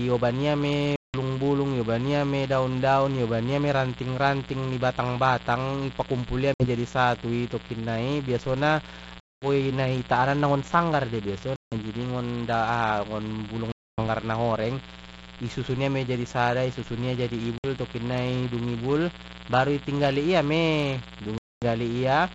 Ioban ia mei bulung bulung ioban ia mei daun daun ioban ia mei ranting ranting ni batang batang i pakumpul ia jadi satu i tokinnai biasona na itaan an nangon sanggar dei biasona jadi ngon aha ngon bulung sanggar na horeng i susun ia mei jadi sada i isusun ia jadi ibul tokinnai dung ibul baru i tinggali ia mei dung itinggali ia